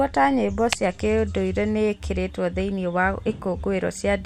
ta nyĩmbo cia kĩndũire nĩ ĩkĩrĩtwo thĩinĩ wa ikũngũĩro cia